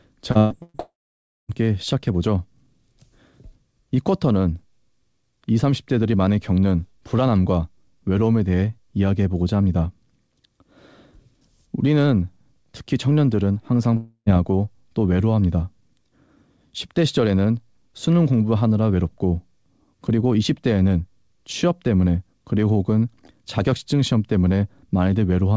자, 이 함께 시작해 보죠. 이 쿼터는 20, 30대들이 많이 겪는 불안함과 외로움에 대해 이야기해 보고자 합니다. 우리는 특히 청년들은 항상 불안해하고 또 외로워합니다. 10대 시절에는 수능 공부하느라 외롭고 그리고 20대에는 취업 때문에 그리고 혹은 자격증 시험 때문에 많이들 외로워합니다.